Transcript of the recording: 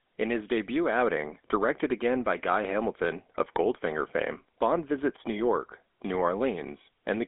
In his debut outing, directed again by Guy Hamilton of Goldfinger fame, Bond visits New York, New Orleans, and the